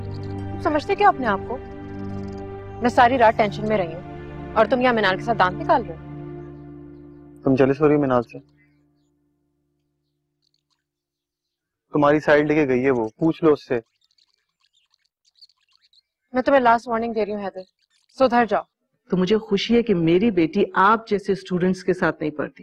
समझते क्या अपने आप को मैं सारी रात टेंशन में रही हूँ और तुम यहाँ मीनाल के साथ दांत निकाल रहे हो तुम चले सो रही हो मिनाल से तुम्हारी साइड लेके गई है वो पूछ लो उससे मैं तुम्हें लास्ट वार्निंग दे रही हूँ हैदर सुधर जाओ तो मुझे खुशी है कि मेरी बेटी आप जैसे स्टूडेंट्स के साथ नहीं पढ़ती